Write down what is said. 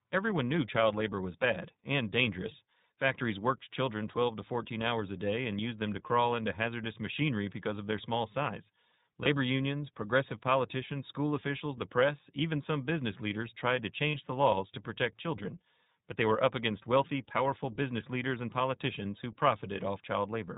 everyone knew child labor was bad and dangerous. Factories worked children 12 to 14 hours a day and used them to crawl into hazardous machinery because of their small size. Labor unions, progressive politicians, school officials, the press, even some business leaders tried to change the laws to protect children, but they were up against wealthy, powerful business leaders and politicians who profited off child labor.